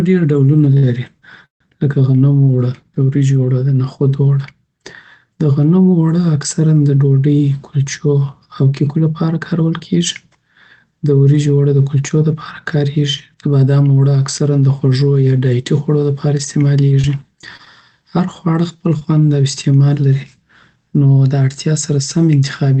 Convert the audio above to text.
ډېر ډولونه لري، لکه غنمو اوړه، د وریجو اوړه، دنخودو اوړه. د غنمو اوړه اکثره د ډوډی، کلچو او کیکو لپاره کارول کېږي. د وریجو اوړه دکلچو دپاره کریږی د بادامو اوړه اکثره د خوږو یا ډایټي خوړو لپاره استعمالوی هر اوړه خپل خوند او استعمال لري، نو د داړتیا سره سم انتخابېږي.